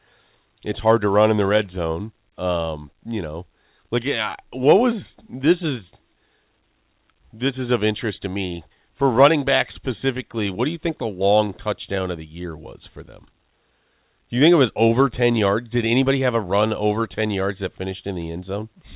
it's hard to run in the red zone. Um, you know, like what was this is this is of interest to me for running back specifically, what do you think the long touchdown of the year was for them? Do you think it was over 10 yards? Did anybody have a run over 10 yards that finished in the end zone?